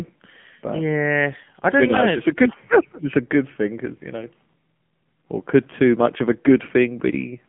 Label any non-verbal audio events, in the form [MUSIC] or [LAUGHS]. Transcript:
But, yeah, I don't know. It's a good. [LAUGHS] I suppose it's a good thing because you know, or could too much of a good thing be